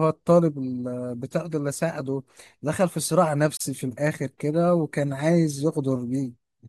هو الطالب ال- بتاعه ده اللي ساعده دخل في صراع نفسي في الآخر كده وكان عايز يغدر بيه